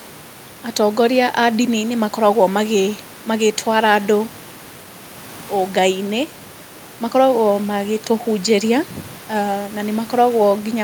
Atongoria a ndini nĩ makoragwo magĩtwara andũ ũngai-inĩ, makoragwo magĩtũhunjĩria, na nĩ makoragwo nginya